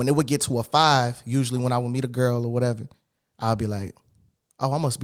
when it would get to a five, usually when I would meet a girl or whatever, i would be like, oh, I must be